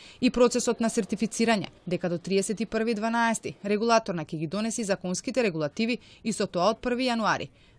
и процесот на сертифицирање, дека до 31.12 регулаторна ќе ги донеси законските регулативи и со тоа од 1 јануари